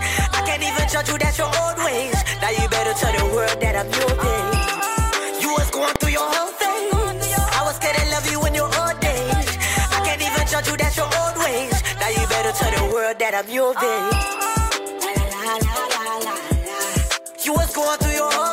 to tell the world that I'm your thing. You was going through your whole phase. I was scared to love you in your old days. I can't even judge you, that's your old ways. Now you better tell the world that I'm your babe. You was going through your whole